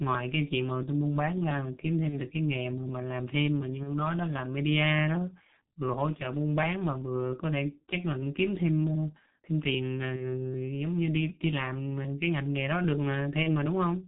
ngoài cái chuyện mà tôi buôn bán ra kiếm thêm được cái nghề mà mà làm thêm mà như ông nói đó làm media đó vừa hỗ trợ buôn bán mà vừa có thể chắc là cũng kiếm thêm ờ, thêm tiền ờ, giống như đi đi làm cái ngành nghề đó được là thêm mà đúng không?